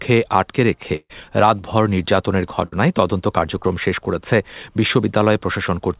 কক্ষে আটকে রেখে রাতভর নির্যাতনের ঘটনায় তদন্ত কার্যক্রম শেষ করেছে বিশ্ববিদ্যালয় প্রশাসন কর্তৃক